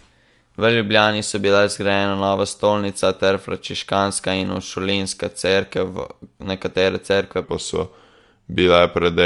V Ljubljani so bile zgrajene nova stolnica ter frančiškanska in uršulinska cerkev, nekatere cerkve pa so bile